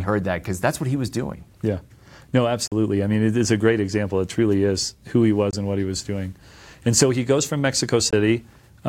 heard that because that's what he was doing. Yeah. No, absolutely. I mean, it is a great example. It truly is who he was and what he was doing. And so he goes from Mexico City